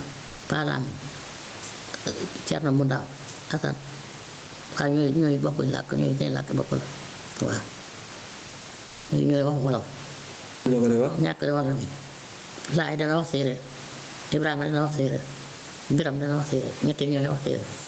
paa lame, thierno mu ndaw, assane, waaye ñooñu ñooñu bokkuñ làkk, ñooñu seen làkki bopp la waa ñii ñooy wax wolof. Lan ngeen di wax. Ñàkk wolof bi, saa waay dana wax séeréer, ibrahima dana wax séeréer, birame dana wax séeréer, ñett ñooñoo wax séeréer.